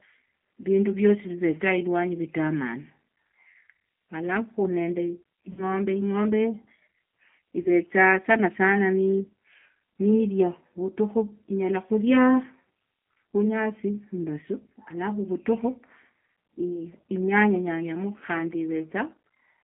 vindu vyosi vivetsia iwanyi vitamanu alafu nendee ingombee ingombee ivetsa sanasananiilia vutukhuu inyala khulia vunyasi alafu vutukhuu inyanyanyanyamo khandi ivetsaa